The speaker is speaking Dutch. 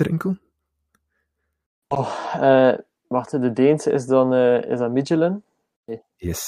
te Oh, eh, wacht, de Deense is dan is dat Midtjylland? Yes.